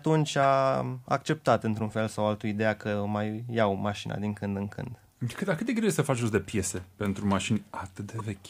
atunci a acceptat într-un fel sau altul ideea că mai iau mașina din când în când. Cât, adică, cât de greu e să faci jos de piese pentru mașini atât de vechi?